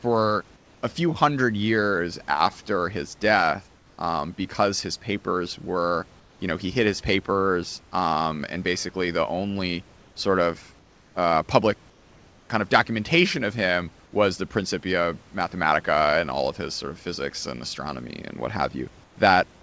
for a few hundred years after his death, um, because his papers were, you know, he hid his papers, um, and basically the only sort of uh, public kind of documentation of him was the Principia Mathematica and all of his sort of physics and astronomy and what have you that